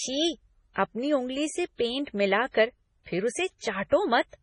छी! अपनी उंगली से पेंट मिलाकर फिर उसे चाटो मत।